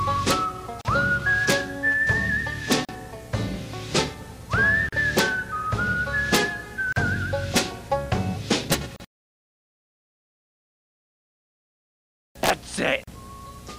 That's it!